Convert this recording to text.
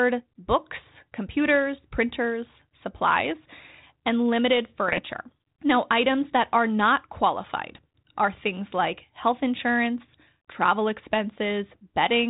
books, computers, printers, supplies, and limited furniture. Now, items that are not qualified are things like health insurance, travel expenses, bedding,